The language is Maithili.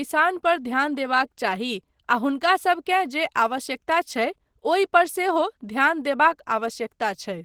किसान पर ध्यान देबाक चाही आ हुनकासबकेँ जे आवश्यकता छै ओहि पर सेहो ध्यान देबाक आवश्यकता छै।